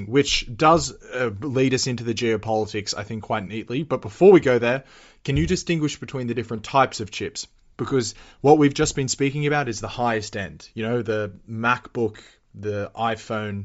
which does uh, lead us into the geopolitics I think quite neatly. But before we go there, can you distinguish between the different types of chips? Because what we've just been speaking about is the highest end, you know, the MacBook, the iPhone,